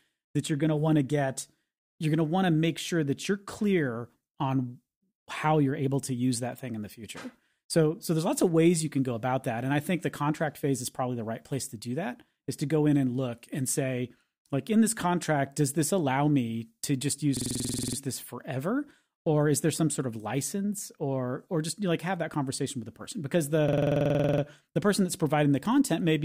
that you're going to want to get you're going to want to make sure that you're clear on how you're able to use that thing in the future. So so there's lots of ways you can go about that and I think the contract phase is probably the right place to do that is to go in and look and say like in this contract, does this allow me to just use this forever? Or is there some sort of license or or just like have that conversation with the person? Because the the person that's providing the content may be